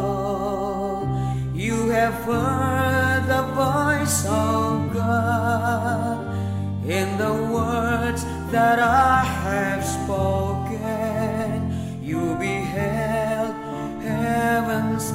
show. You have earned in the words that I have spoken, you beheld heaven's